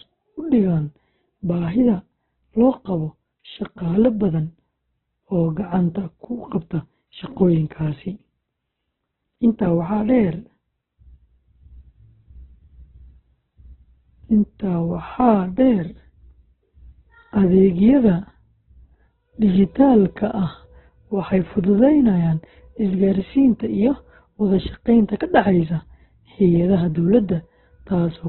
u dhigaan baahida loo qabo shaqaale badan oo gacanta ku qabta shaqooyinkaasi. Intaa waxaa dheer, adeegyada dijitaalka ah waxay fududeeyaan isgaarsiinta iyo wada shaqaynta ka dhexeysa hay’adaha dowladda, taasoo